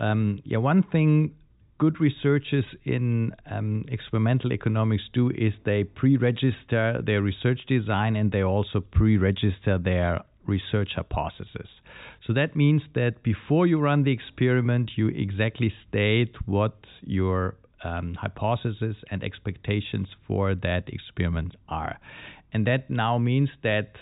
um, yeah, one thing good researchers in um, experimental economics do is they pre register their research design and they also pre register their research hypothesis. So that means that before you run the experiment, you exactly state what your um, hypothesis and expectations for that experiment are. And that now means that